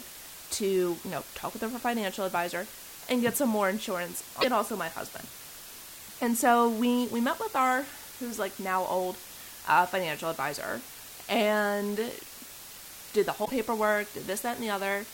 to you know talk with our financial advisor and get some more insurance and also my husband. And so we we met with our who's like now old uh, financial advisor and did the whole paperwork, did this that and the other.